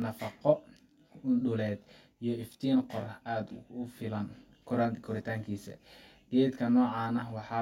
nafaqo dhuleed, iyo iftiin qorrax ah oo ku filan koritaankiisa. Geedaha noocan ah waxaa